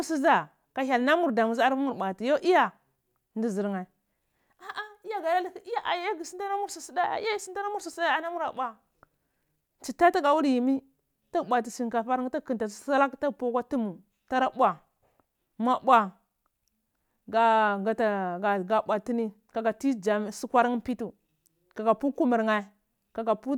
usu dza ka hyel namur damu dza mur pwati yo iya ndr zirnhe ah ah iya asina ma gu son ta lamur ursoda ya a cita dugu tara bwamabwa gagata bwatini dugu tara bwama bwa ga ga ta ga bwatini kaga tr jam sukwar nheh mpitu kugu pwa kumar nheh kaga pwu